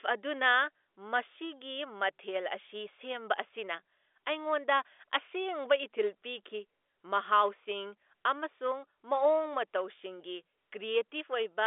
ꯑꯗꯨꯅ ꯃꯁꯤꯒꯤ ꯃꯊꯦꯜ ꯑꯁꯤ ꯁꯦꯝꯕ ꯑꯁꯤꯅ ꯑꯩꯉꯣꯟꯗ ꯑꯁꯦꯡꯕ ꯏꯊꯤꯜ ꯄꯤꯈꯤ, ꯃꯍꯥꯎꯁꯤꯡ ꯑꯃꯁꯨꯡ ꯃꯑꯣꯡ ꯃꯇꯧꯁꯤꯡꯒꯤ ꯀ꯭ꯔꯤꯑꯦꯇꯤꯚ ꯑꯣꯏꯅ